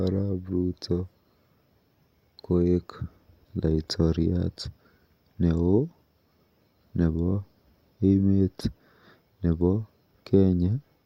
arap Ruto koek Laitoriat neoo nebo emet nebo Kenya